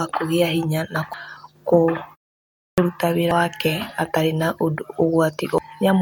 kũgĩa hinya na kũruta wĩra wake atarĩ na ũgwati nĩamu